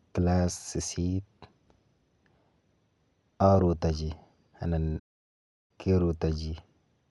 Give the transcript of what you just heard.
kilass sisit arutochi anan kerutochi